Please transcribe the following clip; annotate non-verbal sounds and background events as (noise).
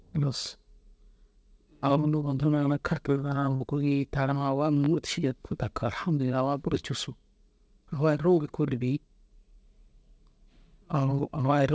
halas au (unintelligible) karta ntira na mûkurigi ni taara awa ŋûrdu šii yentiroo dakir allaham dirillahi awa bur cussu awa ai nturu kee kôoli bêi au awa